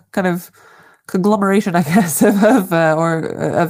kind of conglomeration, I guess, of, of uh, or uh, of,